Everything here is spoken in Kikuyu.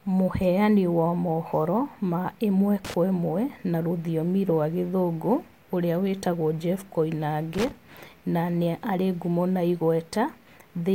Mũheyani wo mohoro ma ĩmwe kwa ĩmwe, na rũthiomi rwa gĩthũngũ, ũrĩa wĩtagwo Jeff Koinange. Na ni arĩ ngumo na igweta